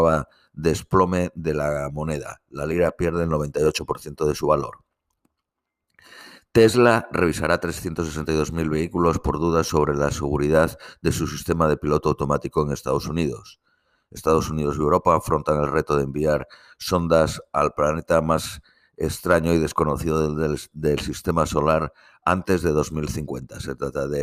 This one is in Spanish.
nueva desplome de la moneda. La lira pierde el 98% de su valor. Tesla revisará 362.000 vehículos por dudas sobre la seguridad de su sistema de piloto automático en Estados Unidos. Estados Unidos y Europa afrontan el reto de enviar sondas al planeta más extraño y desconocido del, sistema solar antes de 2050. Se trata de